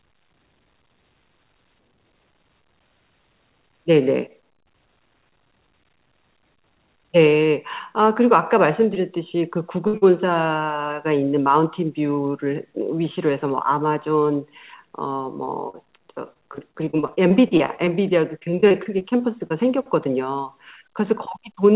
네, 네. 네. 아, 그리고 아까 말씀드렸듯이 그 구글 본사가 있는 마운틴 뷰를 위시로 해서 뭐 아마존, 어, 뭐, 저, 그, 그리고 뭐 엔비디아, 엔비디아도 굉장히 크게 캠퍼스가 생겼거든요. 그래서 거기